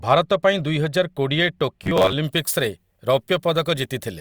ଭାରତ ପାଇଁ ଦୁଇହଜାରକୋଡ଼ିଏ ଟୋକିଓ ଅଲିମ୍ପିକ୍ସରେ ରୌପ୍ୟ ପଦକ ଜିତିଥିଲେ